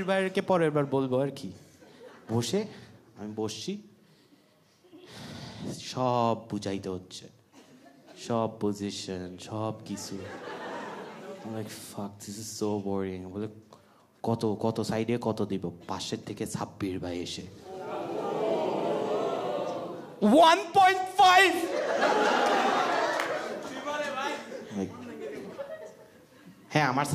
ভাইকে পরের বার বলবো আর কি বসে আমি বসছি সব বুঝাইতে হচ্ছে সব পজিশন সব কিছু I'm like, fuck, বলে কত কত সাইডে কত দিব পাশের থেকে ছাব্বির ভাই এসে হ্যাঁ আমার